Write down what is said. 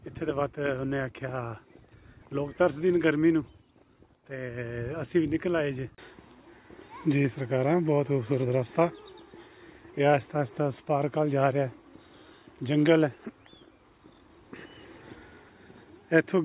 ਇੱਥੇ ਦੇ ਵਾਤ ਉਹਨੇ ਆਖਿਆ ਲੋਕ ਤਰਸ ਦਿਨ ਗਰਮੀ ਨੂੰ ਤੇ ਅਸੀਂ ਵੀ ਨਿਕਲ ਆਏ ਜੀ ਜੀ ਸਰਕਾਰਾਂ ਬਹੁਤ ਖੂਬਸੂਰਤ ਰਸਤਾ ਇਹ ਆਸਤਾ ਆਸਤਾ ਸਪਾਰਕਲ ਜਾ ਰਿਹਾ ਜੰਗਲ ਹੈ ਇੱਥੋਂ